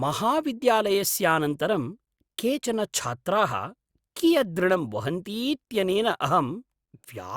महाविद्यालयस्यानन्तरं केचन छात्राः कियदृणं वहन्तीत्यनेन अहं